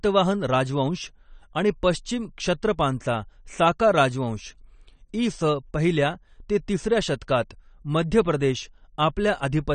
सातवाहन राजवंश आणि पश्चिम क्षत्रपांचा साका राजवंश, इ. स. पहिल्या ते तिसऱ्या शतकात, मध्य प्रदेश आपल्या